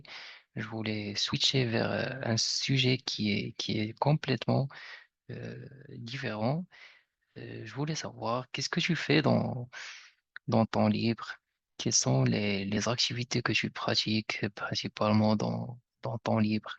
je voulais switcher vers euh, un sujet qui est, qui est complètement euh, différent. Euh, je voulais savoir, qu'est-ce que tu fais dans, dans ton libre? Quelles sont les, les activités que tu pratiques euh, principalement dans, dans ton libre?